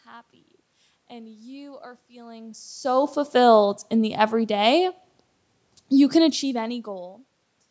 happy and you are feeling so fulfilled in the everyday, you can achieve any goal,